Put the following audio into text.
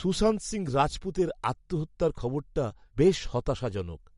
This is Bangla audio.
সুশান্ত সিংহ রাজপুতের আত্মহত্যার খবরটা বেশ হতাশাজনক।